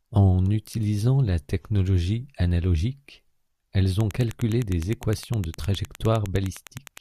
En utilisant la technologie analogique, elles ont calculé des équations de trajectoire balistique.